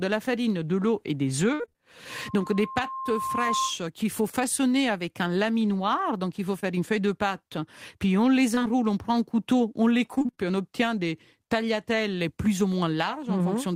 de la farine, de l'eau et des œufs. Donc des pâtes fraîches qu'il faut façonner avec un laminoir. Donc il faut faire une feuille de pâte. Puis on les enroule, on prend un couteau, on les coupe et on obtient des tagliatelles plus ou moins larges en mm-hmm. fonction de